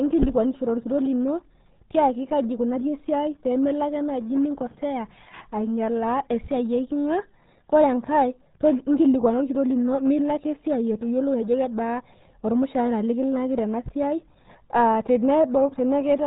inkilikuanishore olkitok lino tiaki kaji ikunari esiai pee melo naaji ake ninkoseya aing'ialaa esiaai eeiking'a ,ore enkae inkilikuana orkitok lino ajo kebaa omushaara likilaki tenasiaai, tenaa keeta